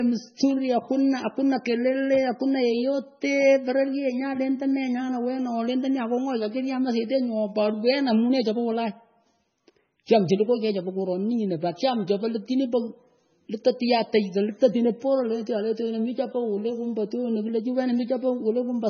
msuri hakuna hakuna kelele hakuna yeyote pereyenyan lendeh nehnyanah wenoh lendeneh kongoy kakiryam aseteh nyoh pat wenah amuneh chopoh kyam chopoh tinih liti tinih litah tyatiy kelitah tingh porah leh tyolah le tyonah mih chapa woluleh kumba tyonah klah chih wenah mih chopah weleh kumba